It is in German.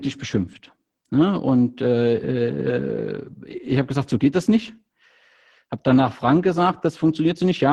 beschimpft. Ne? Und äh, äh, ich habe gesagt, so geht das nicht. Habe danach Frank gesagt, das funktioniert so nicht. Ja,